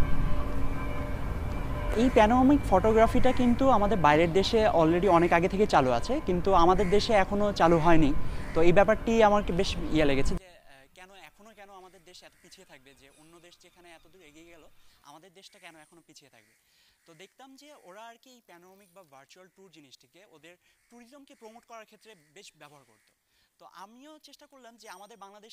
এই প্যানোরামিক ফটোগ্রাফিটা কিন্তু আমাদের বাইরের দেশে অলরেডি অনেক আগে থেকে চালু আছে কিন্তু আমাদের দেশে এখনও চালু হয়নি তো এই ব্যাপারটি আমাকে বেশ ইয়ে লেগেছে যে কেন এখনও কেন আমাদের দেশ এত পিছিয়ে থাকবে যে অন্য দেশ যেখানে এত দূর এগিয়ে গেল আমাদের দেশটা কেন এখনও পিছিয়ে থাকবে তো দেখতাম যে ওরা আর কি এই প্যানোমিক বা ভার্চুয়াল ট্যুর জিনিসটিকে ওদের ট্যুরিজমকে প্রমোট করার ক্ষেত্রে বেশ ব্যবহার করতো তো আমিও চেষ্টা করলাম যে আমাদের বাংলাদেশেও